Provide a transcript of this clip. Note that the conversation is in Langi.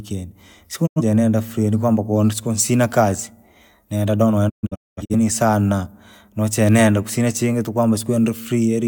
yaani, siku moja nenda frii ni kwamba konisiku sina kazi. Nenda dau nenda marafiki yaani saana, nochenenda kusina chingi tuku kwamba siku hiyo ndi frii